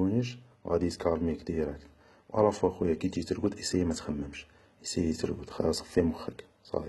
غادي تكالميك ديراكت, و الافوا خويا كي تجي ترقد ايسيي ما تخممش ايسايي ترقد صفي مخك صايي